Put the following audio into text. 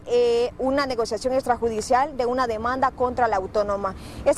eh, una negociación extrajudicial de una demanda contra la autónoma. Estos